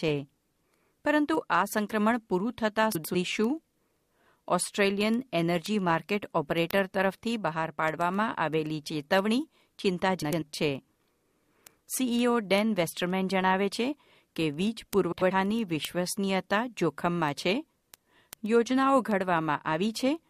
છે પરંતુ આ સંક્રમણ પૂરું થતાં સુધી શું ઓસ્ટ્રેલિયન એનર્જી માર્કેટ ઓપરેટર તરફથી બહાર પાડવામાં આવેલી ચેતવણી ચિંતાજનક છે સીઈઓ ડેન વેસ્ટરમેન જણાવે છે કે વીજ પુરવઠાની વિશ્વસનીયતા જોખમમાં છે યોજનાઓ ઘડવામાં આવી છે